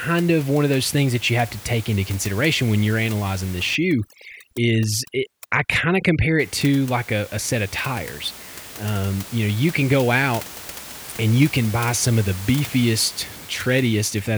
kind of one of those things that you have to take into consideration when you're analyzing this shoe is it, I kind of compare it to like a, a set of tires. Um, you know, you can go out and you can buy some of the beefiest, treadiest, if that's